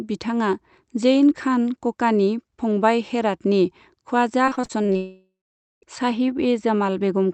बिथाङा जैन खान ककानि फंबाय हेरातनि ख्वाजा हसननि साहिब ए जमाल बेगमखौ